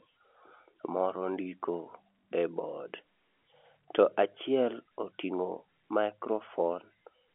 moro ndiko e board. To achiel oting'o makrofon